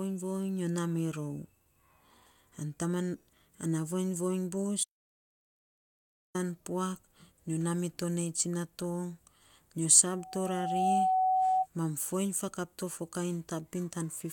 voiny voiny nyo na mito nei tsinatong. Nyo sab torari mam